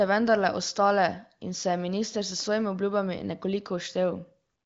vendarle ostale in se je minister s svojimi obljubami nekoliko uštel.